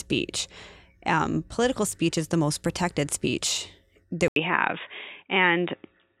speech. Um, political speech is the most protected speech that we have, and